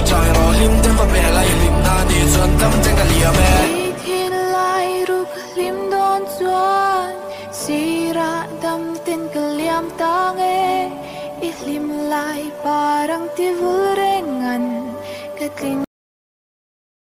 trai ro lim te pa pe lai lim na ni chon tam te ka lia me thin lai ruk lim don chuan sira tin ka liam ta nge i lim lai parang ti vuren ngan ka tin ve